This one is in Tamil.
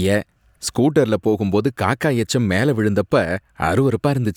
ஸ்கூட்டர்ல போகும்போது காக்கா எச்சம் மேல விழுந்தப்ப அருவருப்பா இருந்துச்சு.